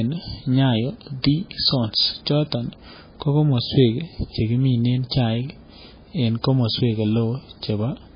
Nyayo tea zones choton ko komoswek. Chekimine chaik en komoswek ole chebo